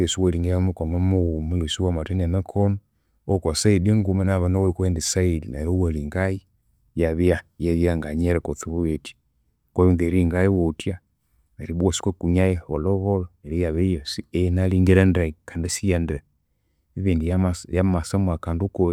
eyosi iwalingirayu mukono mughuma eyosi iwamathania emikono owokwaside nguma, nokwayindi side neru iwalingayu iyabya nganyiri kutsibu yithya. Ghukabya wabirighunza eriringayu ghuthya, neribwa iwasa ghukakunyayu bolhobolho, neri iyabya eyosi iyinalingire ndeke kandi isiyendibugha indi yamasa mwakandu